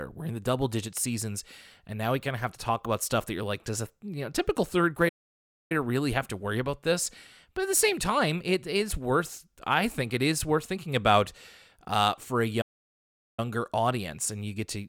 We're in the double digit seasons, and now we kind of have to talk about stuff that you're like, does a you know typical third grader really have to worry about this? But at the same time, it is worth I think it is worth thinking about uh, for a younger audience, and you get to